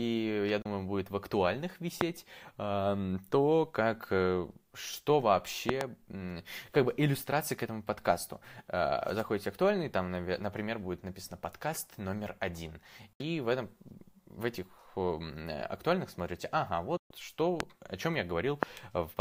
и я думаю, будет в актуальных висеть э, то, как что вообще, как бы иллюстрация к этому подкасту. Э, заходите актуальный, там, например, будет написано подкаст номер один. И в этом, в этих Э, актуальных смотрите, ага, вот что, о чем я говорил в